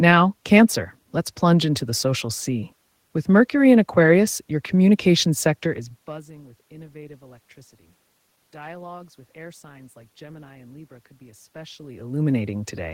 Now, Cancer. Let's plunge into the social sea. With Mercury in Aquarius, your communication sector is buzzing with innovative electricity. Dialogues with air signs like Gemini and Libra could be especially illuminating today,